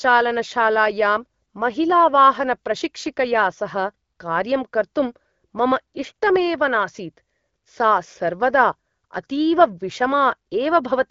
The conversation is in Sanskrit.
वाहनचालनशालायां महिलावाहनप्रशिक्षिकया सह कार्यं कर्तुं मम इष्टमेव नासीत्। सा सर्वदा अतीव विषमा एव भवति